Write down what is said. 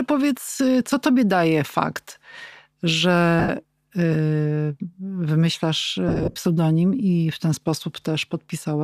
powiedz, y, co tobie daje fakt, że y, wymyślasz y, pseudonim i w ten sposób też podpisałeś